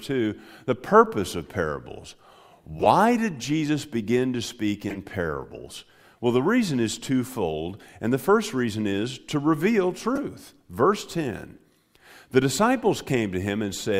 two, the purpose of parables. Why did Jesus begin to speak in parables? Well, the reason is twofold, and the first reason is to reveal truth. Verse 10 The disciples came to him and said,